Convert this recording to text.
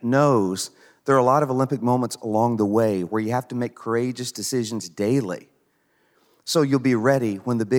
knows there are a lot of Olympic moments along the way where you have to make courageous decisions daily. So you'll be ready when the big